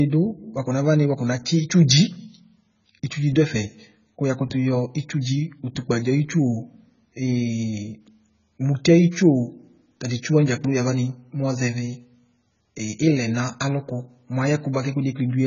do wakɔ vani wakɔ natsɩ ɩtsʋdʒɩ ɩtsudʒɩ dʋ ɛƒɛ kʋ yakʋtʋ yɔ ɩtsʋdʒi ʋtʋkpadʒɩ ayʋtsʋo mʋti ayʋtsʋo tatitsʋ waw dʒakplo yavanɩ mɔʒɛvi iilɛ nalʋkʋ mʋ ayɛkʋ bʋa kɛkʋɛdi etlidʋɛ